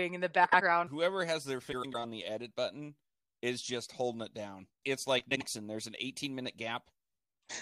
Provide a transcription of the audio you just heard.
in the background? Whoever has their finger on the edit button is just holding it down. It's like Nixon, there's an 18 minute gap